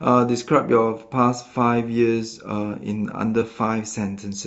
uh describe your past five years uh in under five sentences